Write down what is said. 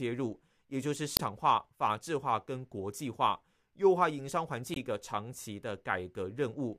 入，也就是市场化、法治化跟国际化。优化营商环境一个长期的改革任务。